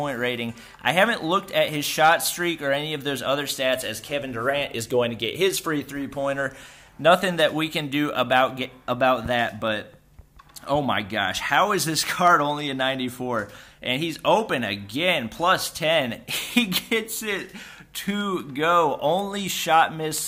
point rating. I haven't looked at his shot streak or any of those other stats as Kevin Durant is going to get his free three pointer. Nothing that we can do about get, about that, but oh my gosh, how is this card only a 94? And he's open again, plus 10. He gets it to go. Only shot missed